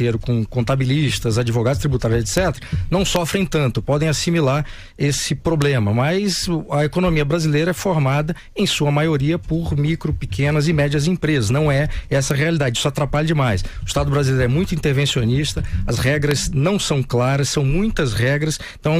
com contabilistas, advogados tributários, etc., não sofrem tanto, podem assimilar esse problema. Mas a economia brasileira é formada, em sua maioria, por micro, pequenas e médias empresas. Não é essa a realidade, isso atrapalha demais. O Estado brasileiro é muito intervencionista, as regras não são claras, são muitas regras, então é